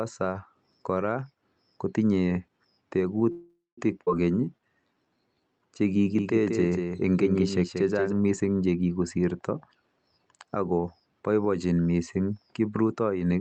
Mombasa kora ko tinye tegutik chepo keny che kikiteche eng' kenyishek che chang' che kikosirta ako poipochin missing' kiprutonik